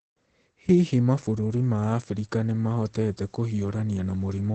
Hihi mabũrũri ma Abirika nĩ mahotete kũhiũrania na mũrimũ